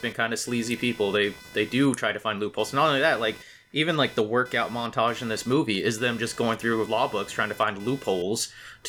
been kind of sleazy people. They they do try to find loopholes. And not only that, like even like the workout montage in this movie is them just going through law books trying to find loopholes